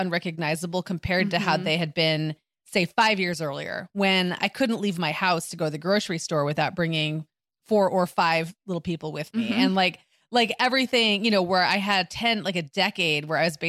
unrecognizable compared mm-hmm. to how mm-hmm. they had been say 5 years earlier when I couldn't leave my house to go to the grocery store without bringing four or five little people with me. Mm-hmm. And like like everything, you know, where I had 10, like a decade where I was